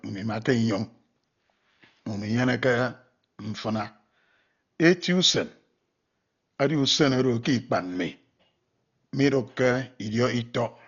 mmimo imaka inyuñ mfina idukho, mmimo inyeneke mfina. Eti usen edi usen oro eke ikpad nni midukke idiọk itọk